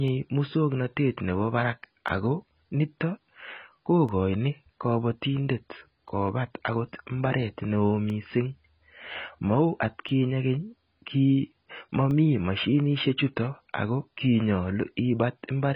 muswongnotet nebo barak ako nito kokoini kobotindet kobat akot mbaret neo mising mau atkinye keny ki mamii mashinishek chuto ako ki nyolu ibat